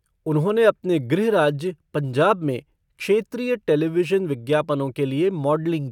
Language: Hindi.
उन्होंने अपने गृह राज्य पंजाब में क्षेत्रीय टेलीविजन विज्ञापनों के लिए मॉडलिंग